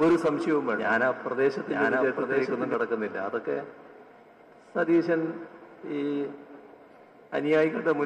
ഒരു സംശയവും വേണ്ട ഞാൻ ആ പ്രദേശത്തിൻ്റെ ഒന്നും ചരിത്രത്തിലേക്കൊന്നും കടക്കുന്നില്ല അതൊക്കെ സതീശൻ ഈ അനുയായികളുടെ